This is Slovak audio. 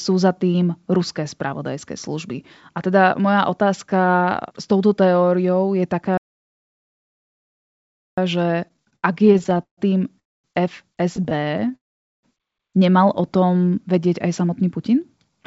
sú za tým ruské spravodajské služby. A teda moja otázka s touto teóriou je taká, že ak je za tým FSB, nemal o tom vedieť aj samotný Putin? To by asi vedel. Táto teória